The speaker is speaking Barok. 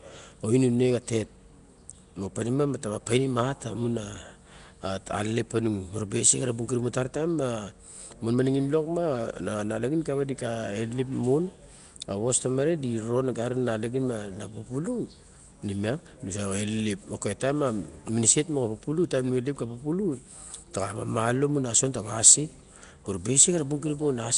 a ain nu nek a tet. Mopa nima ta ba painim hat lamun a alelep panimu, muraba ese kara bung kirip mon. Tara taim a mon manixin balak ma a nalaxin kava di ka elelep mon. A vos tomare di ron o garin a nalaxin ma pupulu, ne miang di sa elelep. Okay taim a miniset moxa pupulu taim nu ilep ka pupulu ta onaba malola ra mimunasion ta wa ase. Mura ba ese karabung kirip mon, ase